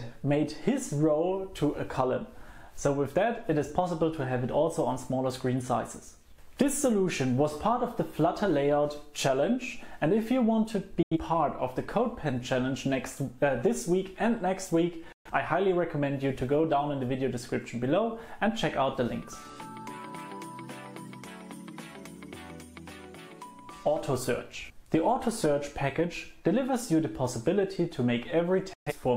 made his row to a column. So with that, it is possible to have it also on smaller screen sizes. This solution was part of the Flutter Layout Challenge, and if you want to be part of the CodePen Challenge next uh, this week and next week, I highly recommend you to go down in the video description below and check out the links. Auto Search. The Auto Search package delivers you the possibility to make every text form